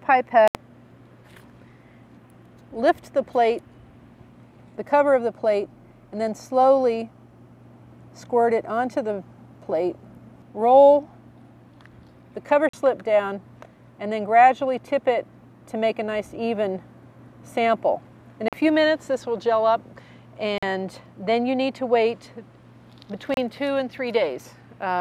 pipette, lift the plate, the cover of the plate, and then slowly squirt it onto the plate, roll the cover slip down, and then gradually tip it to make a nice even sample. In few minutes this will gel up and then you need to wait between two and three days uh,